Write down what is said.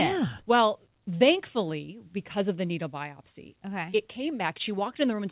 Yeah. Well, thankfully, because of the needle biopsy, Okay. it came back. She walked in the room and